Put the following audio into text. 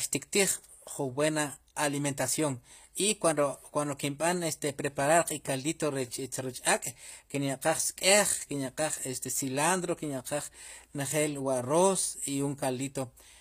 xtiktiij ju wena alimentación i kuando kinb'an preparar qe kaldito rech ak' kin ya'qaaj sk'ej kinya'qaaj silandro kinyaqaaj njel wu arroz y un kaldito